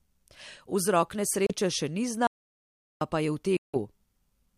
Vzrok nesreče še ni znan, pa je v teku.